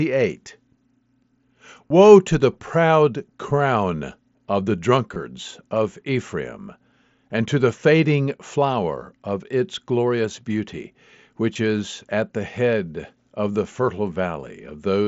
28 Woe to the proud crown of the drunkards of Ephraim, and to the fading flower of its glorious beauty, which is at the head of the fertile valley of